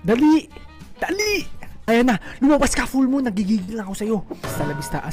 Dali! Dali! Ayan na, lumabas ka full moon, nagigigil na ako sa'yo. Hasta la vista,